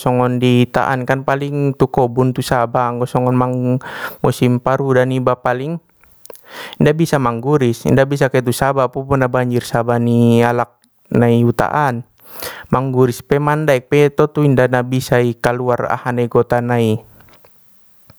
songon di ita an kan paling tu kobun tu saba anggo songon musim parudan iba paling, inda bisa mangguris inda bisa ke tu saba pupu na banjir saba ni alak na i uta an, mangguris pe mandepe tentu nga na bisa i kaluar aha ni gota nai.